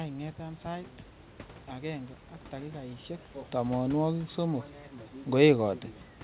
ingeta sait agenge ak takikaishek tamanwogik somok ngoekati